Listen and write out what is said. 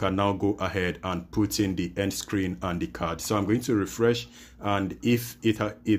can now go ahead and put in the end screen and the card. So I'm going to refresh and if it if